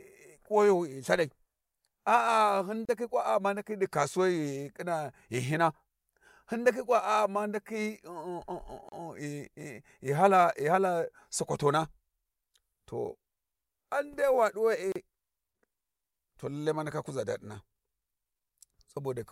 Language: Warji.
kuweyo ghi lthadai, aa hyi ndakhi kuwa ma ndakhi di kasuwai ghi khina gyin hina hyi ndakhi kuwa aa ma ndakhin ghi hala sakwatona. To an dai wa di we`e. To lalle ma ndaka kuza dadina. saboda